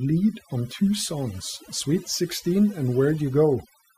lead on two songs: "Sweet Sixteen" and "Where'd You Go".